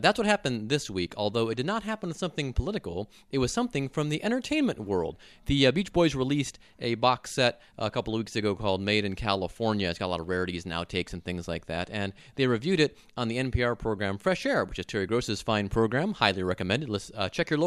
that's what happened this week. Although it did not happen with something political, it was something from the entertainment world. The uh, Beach Boys released a box set a couple of weeks ago called "Made in California." It's got a lot of rarities and outtakes and things like that, and they reviewed it on the NPR program Fresh Air, which is Terry Gross's fine program. Highly recommended. Uh, check your